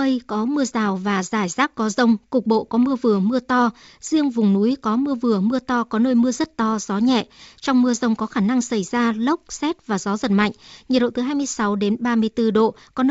mây, có mưa rào và rải rác có rông, cục bộ có mưa vừa mưa to, riêng vùng núi có mưa vừa mưa to, có nơi mưa rất to, gió nhẹ. Trong mưa rông có khả năng xảy ra lốc, xét và gió giật mạnh, nhiệt độ từ 26 đến 34 độ, có